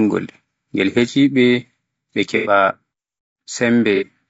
nde zugaaji, so ɓe nymdi e ladde.